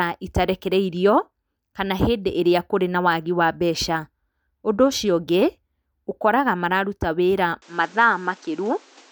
itarekereirio kana hĩndĩ ĩrĩa kũrĩ na wagi wa mbeca. Ũndũ ũcio ũngĩ, ũkoraga mararuta wĩra mathaa makĩru